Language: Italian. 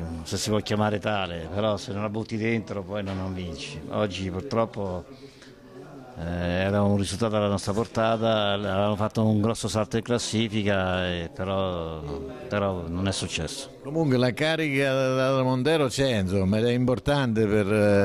se si può chiamare tale, però se non la butti dentro poi non, non vinci. Oggi purtroppo eh, era un risultato alla nostra portata, avevamo fatto un grosso salto in classifica, eh, però, però non è successo. Comunque la carica della Mondero c'è, insomma, è importante per eh,